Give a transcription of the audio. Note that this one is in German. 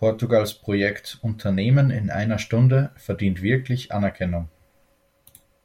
Portugals Projekt "Unternehmen in einer Stunde" verdient wirklich Anerkennung.